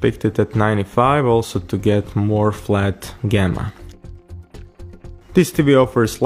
picked it at 95 also to get more flat gamma. This TV offers